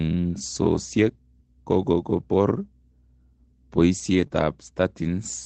Chengsosiek kokokoboor boisiet ab statins